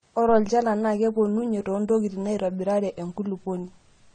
Ore olchala naa keponunye toontokitin naitobirare enkulukuoni.